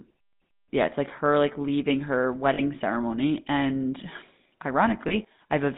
yeah, it's like her like leaving her wedding ceremony. And ironically, I have a